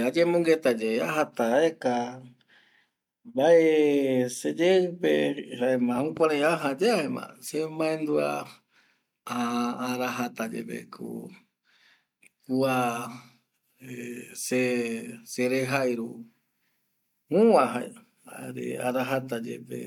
eyemongueta ye ajata aeka mbae seyeipe jaema se mandua arajata ko seyeipe kua terejairu jüva jae jare arajata